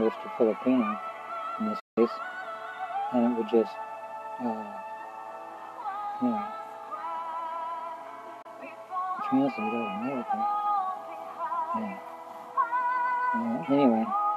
English to Filipino in this case, and it would just, uh, you know, translate automatically. Yeah. Uh, anyway,